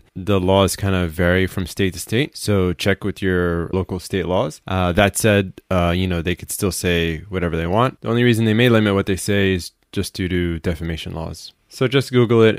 the laws kind of vary from state to state. So check with your local state laws. Uh, that said, uh, you know, they could still say whatever they want. The only reason they may limit what they say is just due to defamation laws. So just Google it